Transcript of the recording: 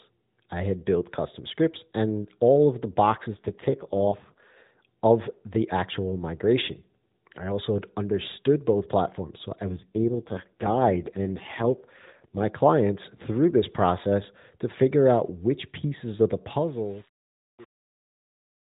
I had built custom scripts and all of the boxes to tick off of the actual migration. I also understood both platforms, so I was able to guide and help my clients through this process to figure out which pieces of the puzzles fit where.